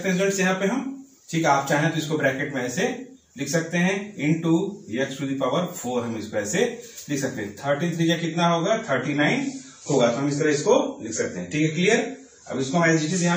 हैं स्टूडेंट्स यहाँ पे हम ठीक है आप चाहें तो इसको ब्रैकेट में ऐसे लिख सकते हैं इन to x to the power four हम इसको ऐसे लिख सकते हैं थर्टी थ्री का कितना होगा थर्टी नाइन होगा तो हम इस तरह इसको लिख सकते हैं ठीक है क्लियर अब इसको हम एज इट इज यहाँ